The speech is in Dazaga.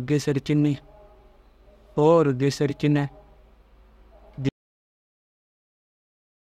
gêsercinne, fôu ru gêsercinne,